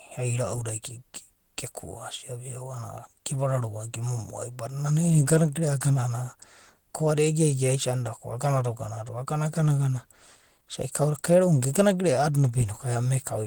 ai ra’uda ai ko’a badinana na i’inanai agana gere agana a’anana. koada egege aisanida ko agana do. agana agana isai kauda kaia ro’unai gegana gerea a’adina be ai amekau